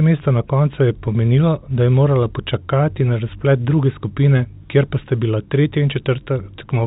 mesto na koncu je pomenilo, da je morala počakati na razplet druge skupine, kjer pa sta bili tretja in četrta